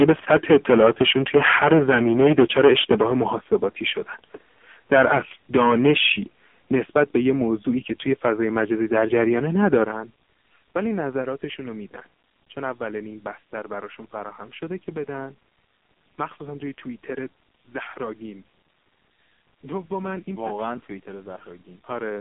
سطح اطلاعاتشون توی هر زمینه ای دچار اشتباه محاسباتی شدن در اصل دانشی نسبت به یه موضوعی که توی فضای مجازی در جریانه ندارن ولی نظراتشون رو میدن چون اولین بستر براشون فراهم شده که بدن مخصوصا توی توییتر زهراگین دوما این واقعا توییتر زهراگین آره